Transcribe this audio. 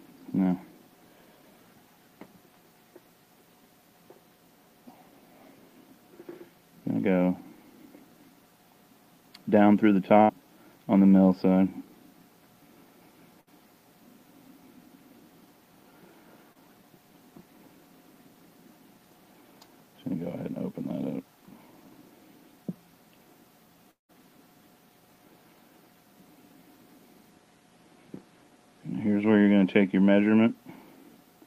down through the top on the mill side. gonna go ahead and open that up. And here's where you're going to take your measurement.